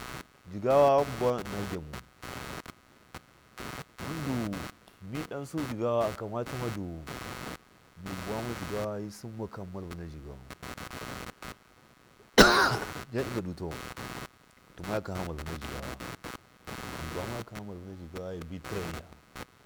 jigawa mun bawan ina gyamun mundu mi ɗanju jigawa misɨn ma kan na malva na jigawai ja ɗiga ndu to timaken har malva ne jigawa mi bi tirega